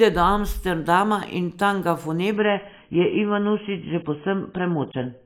do Amsterdama in Tanga Funebre, je Ivanušič že povsem premočen.